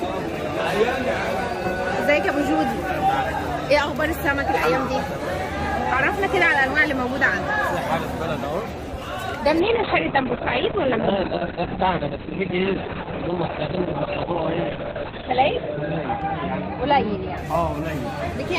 ازيك يا ابو جودي ايه اخبار السمك الايام دي؟ عرفنا كده على الانواع اللي موجوده عندك. في حارة بلد اهو. ده منين الحارس ده من بورسعيد ولا منين؟ لا لا ده بتاعنا بس بيجي ايه؟ اللي هم الصيادين اللي بيصطادوها ايه؟ قليل؟ قليل يعني. اه قليل. بكام